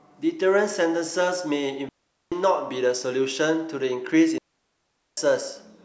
deterrent sentences may not be the solution to the increase in offences